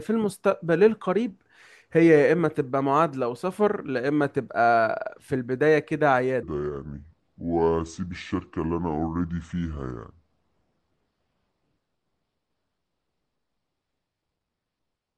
في المستقبل القريب هي يا اما تبقى معادله وسفر لا اما تبقى في البدايه كده عياده يعني واسيب الشركه اللي انا اوريدي فيها يعني